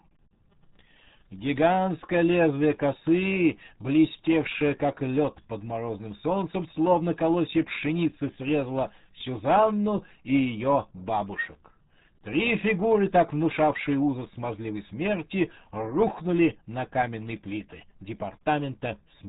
Гигантское лезвие косы, блестевшее как лед под морозным солнцем, словно колосье пшеницы, срезало Сюзанну и ее бабушек. Три фигуры, так внушавшие ужас смазливой смерти, рухнули на каменные плиты департамента